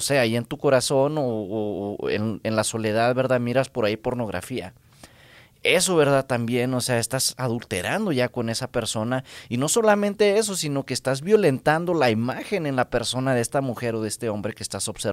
sé, ahí en tu corazón o, en, en, la soledad, ¿verdad? Miras por ahí pornografía. Eso, ¿verdad? También, o sea, estás adulterando ya con esa persona. Y no solamente eso, sino que estás violentando la imagen en la persona de esta mujer o de este hombre que estás